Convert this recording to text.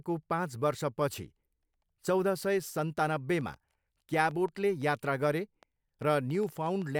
पाँच वर्षपछि, चौध सय सन्तानब्बेमा क्याबोटले यात्रा गरे र न्युफाउन्डल्यान्डको